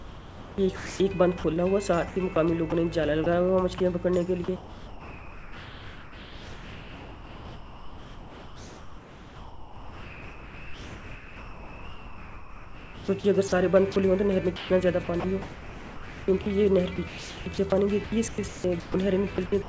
देखिए ये एक, एक बंद खोला हुआ साथ ही मुकामी लोगों ने जाला लगाया हुआ मछलियाँ पकड़ने के लिए सोचिए अगर सारे बंद खुले हों तो नहर में कितना ज़्यादा पानी हो क्योंकि ये नहर पीछे से पीछे पानी देती है इसके से दो नहरें निकलती हैं